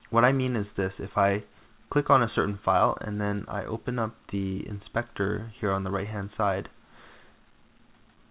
What I mean is this, if I click on a certain file and then I open up the inspector here on the right hand side,